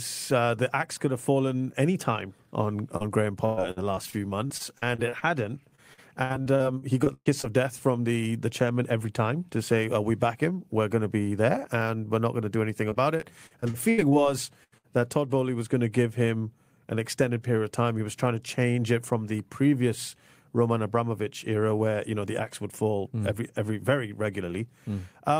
uh, the axe could have fallen any time on on Graham Potter in the last few months, and it hadn't. And um, he got the kiss of death from the the chairman every time to say, oh, "We back him. We're going to be there, and we're not going to do anything about it." And the feeling was that Todd Boehly was going to give him an extended period of time. He was trying to change it from the previous Roman Abramovich era, where you know the axe would fall mm. every every very regularly. Mm.